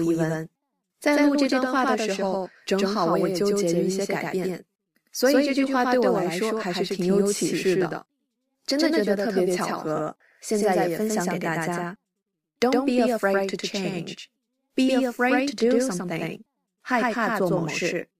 图一文。在录这段话的时候，正好我也纠结于一些改变，所以这句话对我来说还是挺有启示的。真的觉得特别巧合，现在也分享给大家。Don't be afraid to change. Be afraid to do something. 害怕做某事。